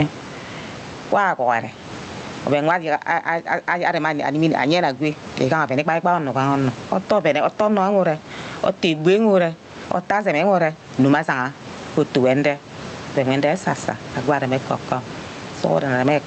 wa guhure oven wor aremi animi agwe oven ivi gahe igbai-igbai onor igaha wor, otor unor wor ure, otte egbi wor ure, otta asin ure nume ashigha otu wey nde meh ovun wey ndege esa-sa ago areme eko-kom sughuren ereme